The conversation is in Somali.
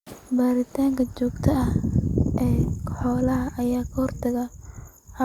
Baaritaanka joogtada ah ee xoolaha ayaa ka hortagaya